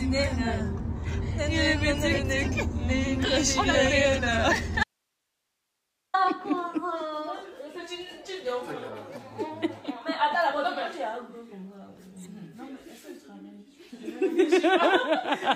Ne bitirdik Ne kaşıklarına